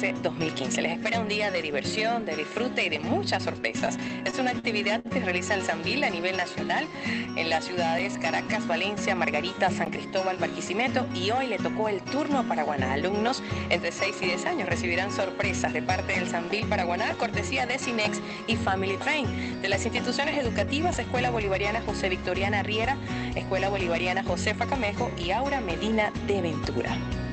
2014-2015. Les espera un día de diversión, de disfrute y de muchas sorpresas. Es una actividad que realiza el Sanvil a nivel nacional en las ciudades Caracas, Valencia, Margarita, San Cristóbal, Barquisimeto y hoy le tocó el turno a Paraguaná. Alumnos entre 6 y 10 años recibirán sorpresas de parte del Sanvil Paraguaná, cortesía de Cinex y Family Train, de las instituciones educativas Escuela Bolivariana José Victoriana Riera, Escuela Bolivariana Josefa Camejo y Aura Medina de Ventura.